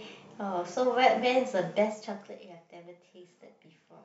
oh so where where is the best chocolate you have ever tasted before